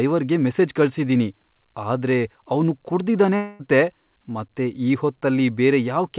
ಡ್ರೈವರ್ಗೆ ಮೆಸೇಜ್ ಕಳ್ಸಿದೀನಿ, ಆದ್ರೆ ಅವ್ನು ಕುಡ್ದಿದಾನೆ ಅನ್ಸತ್ತೆ ಮತ್ತೆ ಈ ಹೊತ್ತಲ್ಲಿ ಬೇರೆ ಯಾವ್